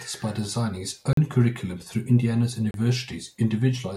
this by designing his own curriculum through Indiana University's Individualized